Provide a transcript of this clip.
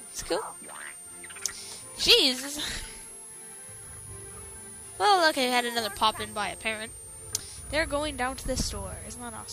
It's cool. Jeez. well, okay, I had another pop in by a parent. They're going down to the store. Isn't that awesome?